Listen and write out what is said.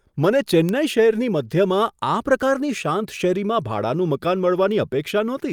મને ચેન્નઈ શહેરની મધ્યમાં આ પ્રકારની શાંત શેરીમાં ભાડાનું મકાન મળવાની અપેક્ષા નહોતી.